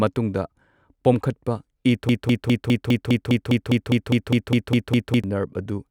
ꯃꯇꯨꯡꯗ, ꯄꯣꯝꯈꯠꯄ, E nerve ꯑꯗꯨ